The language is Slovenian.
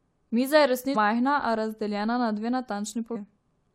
Miza je resnično majhna, a razdeljena na dve natančni